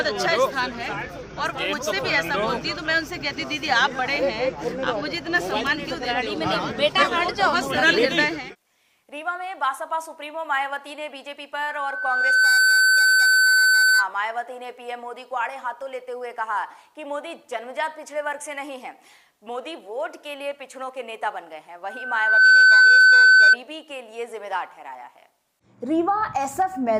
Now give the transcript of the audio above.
अच्छा स्थान है और वो मुझसे भी ऐसा बोलती है तो मैं उनसे कहती दीदी आप बड़े हैं आप मुझे इतना सम्मान क्यों दे रही बेटा बहुत सरल निर्णय है रीवा में बासपा सुप्रीमो मायावती ने बीजेपी पर और कांग्रेस पर जमकर निशाना साधा मायावती ने पीएम मोदी को आड़े हाथों लेते हुए कहा कि मोदी जन्मजात पिछड़े वर्ग से नहीं है मोदी वोट के लिए पिछड़ों के नेता बन गए हैं वहीं मायावती ने कांग्रेस को गरीबी के लिए जिम्मेदार ठहराया है रीवा एसएफ